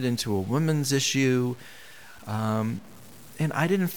into a women's issue. Um, and I didn't feel